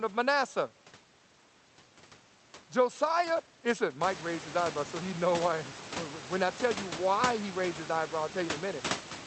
of Manasseh. Josiah, Listen, a, Mike raised his eyebrow, so he know why. When I tell you why he raised his eyebrow, I'll tell you in a minute.